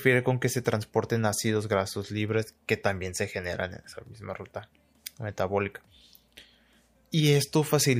con que se transporten ácidos grasos libres que también se generan en esa misma ruta metabólica. Y esto facilita